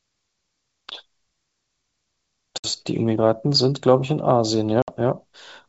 Das, die Emiraten sind, glaube ich, in Asien, ja, ja.